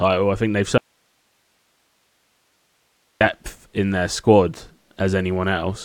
title. I think they've certainly depth in their squad as anyone else.